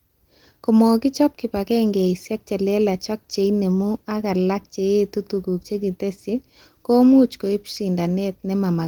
Komakichob kibagengeishe chelelach ak cheinemu ak alak cheetu tuguk chekitesyi komuch koib shindanet nemamagat